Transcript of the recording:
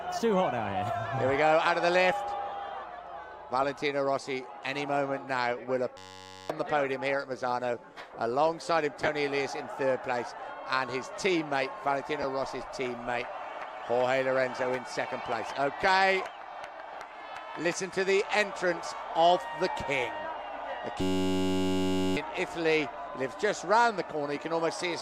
It's too hot out here. Here we go. Out of the left. Valentino Rossi, any moment now, will appear on the podium here at Misano, alongside him, Tony Elias in third place, and his teammate, Valentino Rossi's teammate, Jorge Lorenzo in second place. Okay. Listen to the entrance of the King. The King in Italy lives just round the corner. You can almost see his